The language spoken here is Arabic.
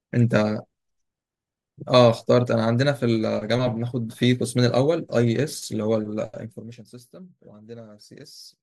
انت اه اخترت انا عندنا في الجامعة بناخد فيه قسمين الاول اي اس اللي هو الانفورميشن سيستم وعندنا سي اس